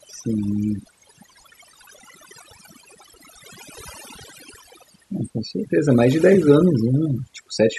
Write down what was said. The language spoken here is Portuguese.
Sim, é, com certeza. É Mais de dez anos, né? Tipo, sete